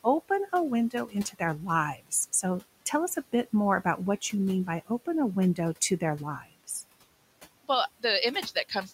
open a window into their lives. So tell us a bit more about what you mean by open a window to their lives. Well, the image that comes